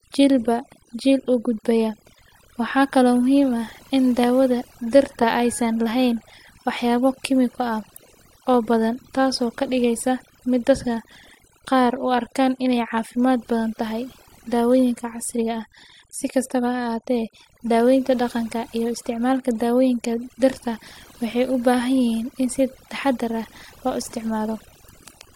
jiilba jiil u gudbaya. Waxaa kaloo muhiim ah in dawada dhirta aysan lahayn waxyaabo kiimiko ah oo badan, taasoo ka dhigaysa mid dadka qaar u arkaan inay ka caafimaad badan tahay daawooyinka casriga ah. Si kastaba ha ahaatee, daweynta dhaqanka iyo isticmaalka daawooyinka dhirta waxay u baahan yihiin in si taxadar leh loo isticmaalo.